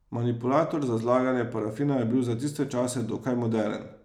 Manipulator za zlaganje parafina je bil za tiste čase dokaj moderen.